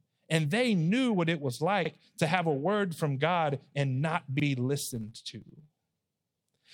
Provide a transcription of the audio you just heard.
and they knew what it was like to have a word from God and not be listened to.